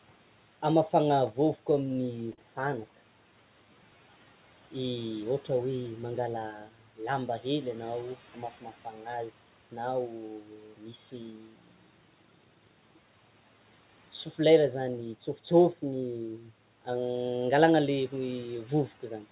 hamafana vovoko amin'ny fanaka, de ohatra hoe: mangala lamba hely anao hamafamafana azy na misy soufleur zany tsofotsôny, hangalana le vovoko zany.